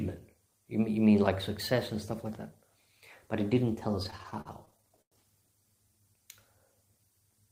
You mean, you mean like success and stuff like that? But it didn't tell us how.